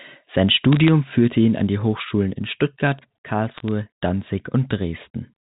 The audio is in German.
Sein Studium führte ihn an die Hochschulen in Stuttgart, Karlsruhe, Danzig und Dresden.